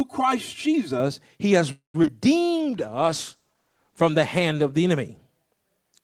Christ Jesus, he has redeemed us from the hand of the enemy.